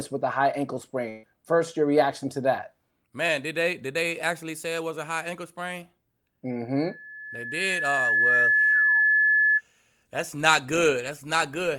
with a high ankle sprain. First, your reaction to that? Man, did they did they actually say it was a high ankle sprain? Mm-hmm. They did. Oh well, that's not good. That's not good,